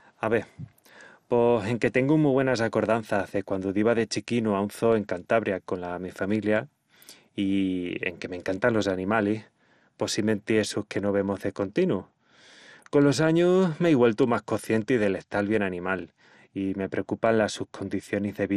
Ave... pos enque tengu mu güenas acordanças de quandu diva de chiquinu a un zoo en Cantabria cola mi familia, i enque m'encantan los animalis, possimenti, essus que no vemus de continu, colos añus m'ei güeltu más coscienti del estal bien animal i me precupan las sus condicionis de